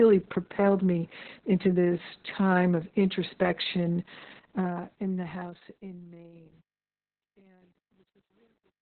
propelled me into this time of introspection uh, in the house in Maine, and which was really good for